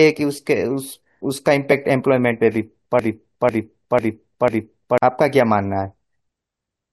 है कि उसके उस उसका इम्पैक्ट एम्प्लॉयमेंट पे भी पड़ आपका क्या मानना है